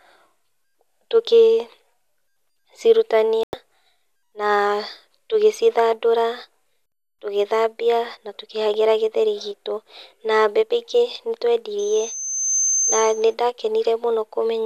tũkĩcirutania na tũgĩcithandũra, tũgĩthambia na tũkĩhagĩra gĩtheri gitũ. Na mbembe ingĩ nĩtwendirie na nĩndakenire mũno kũmenya